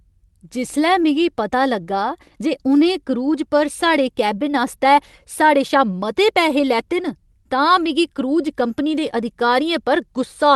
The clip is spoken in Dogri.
जिसलै मिगी पता लग्गा जे उ'नें क्रूज पर साढ़े केबिन आस्तै साढ़े शा मते पैहे लैते न तां मिगी क्रूज कंपनी दे अधिकारियें पर गुस्सा